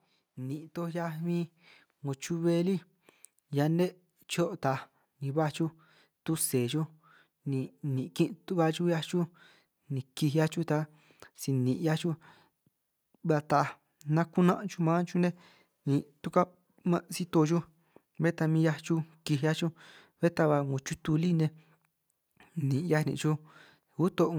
nin' toj 'hiaj min 'ngo chu'be lí hiaj nne cho' taaj ni baj xuj tuse chuj ni kin' tu'ba xuj 'hiaj xuj, ni kij 'hiaj xuj ta si nin' 'hiaj xuj ba taaj ni naku'na' xuj ma'an xuj nej ni tuka'man' si-to xuj, bé ta min 'hiaj xuj kij 'hiaj xuj bé ta ba 'ngo chutu lí nej nin' 'hiaj nin' xuj, uto'